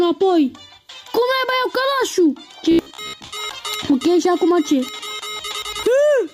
înapoi! Cum ai mai iau calașul? Ce? Ok, și acum ce?